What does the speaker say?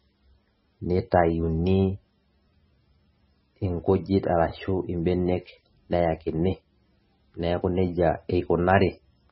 nitayuni inkujit arashu mbenek neyakini neaku nejia ikunari.